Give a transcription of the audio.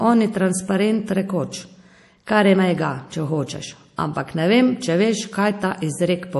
oni transparent, rekoč: "Kar imej ga, če hočeš, ampak ne vem, če veš, kaj ta izrek